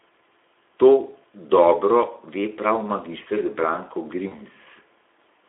To dobro ve prav magister Branko Grims.